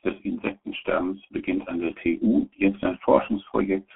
des Insektensterbens beginnt an der TU jetzt ein Forschungsprojekt zur